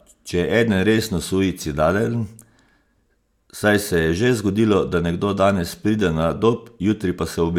če je eden resno suicidalen, saj se je že zgodilo, da nekdo danes pride na Dob, jutri pa se